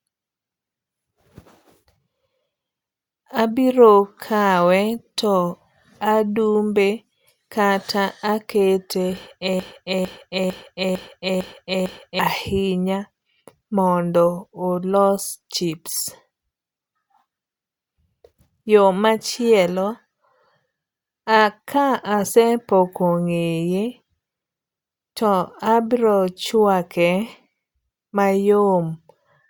abiro kawe to adumbe kata akete e ahinya mondo olos chips. Yo machielo, ka asepoko ng'eye to abiro chwake mayom.